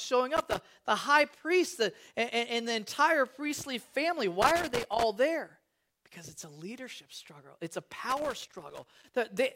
showing up? The, the high priest the, and, and the entire priestly family, why are they all there? Because it's a leadership struggle, it's a power struggle. The,